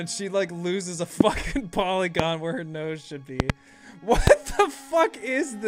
and she like loses a fucking polygon where her nose should be. What the fuck is